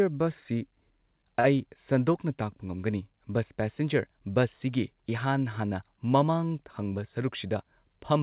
ꯕꯁꯁꯤ ꯑꯩ ꯁꯟꯗꯣꯛꯅ ꯇꯥꯛꯄ ꯉꯝꯒꯅꯤ ꯕꯁ ꯄꯦꯁꯦꯟꯖꯔ ꯕꯁꯁꯤꯒꯤ ꯏꯍꯥꯟ ꯍꯥꯟꯅ ꯃꯃꯥꯡ ꯊꯪꯕ ꯁꯔꯨꯛꯁꯤꯗ ꯐꯝꯕ